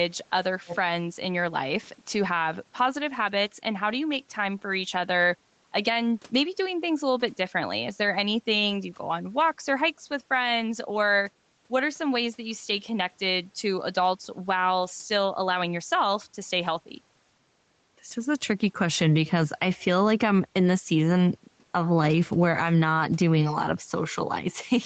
other friends in your life to have positive habits and how do you make time for each other? Again, maybe doing things a little bit differently. Is there anything do you go on walks or hikes with friends or what are some ways that you stay connected to adults while still allowing yourself to stay healthy? This is a tricky question because I feel like I'm in the season of life where I'm not doing a lot of socializing